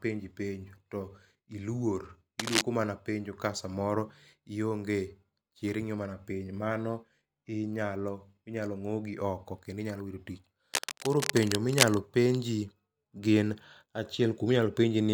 penji penjo to iluor. Iduoko mana penjo ka samaoro ionge chir ing'iyo mana piny. Mano inyalo ngogi oko kendo inyalo wito tich. Koro penjo minyalo penji gin achilel kuom inyalo penji niya